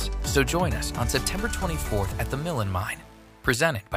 so join us on September 24th at the Mill & Mine, presented by